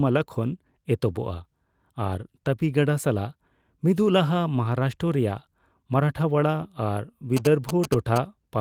ᱵᱩᱨᱩᱢᱟᱞᱟ ᱠᱷᱚᱱ ᱮᱛᱚᱦᱚᱵᱚᱜᱼᱟ ᱟᱨ ᱛᱟᱯᱤ ᱜᱟᱰᱟ ᱥᱟᱞᱟᱜ ᱢᱤᱫᱩᱜ ᱞᱟᱦᱟ ᱢᱚᱦᱟᱨᱟᱥᱴᱨᱚ ᱨᱮᱭᱟᱜ ᱢᱟᱨᱟᱴᱷᱳᱣᱟᱲᱟ ᱟᱨ ᱵᱤᱫᱚᱨᱵᱷᱚ ᱴᱚᱴᱷᱟ